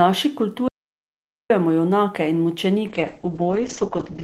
naši kulturi potrebujemo junake in mučenike, oboji so kot